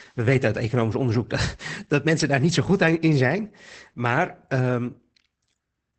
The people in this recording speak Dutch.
we weten uit economisch onderzoek dat, dat mensen daar niet zo goed in zijn. Maar ehm,